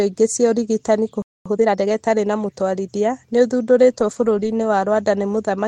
ingĩ cia ũrigitani kũhũthĩra ndege itarĩ na mũtwarithia , nĩũthundũrĩtwo bũrũri-inĩ wa Rwanda nĩ Mũthamaki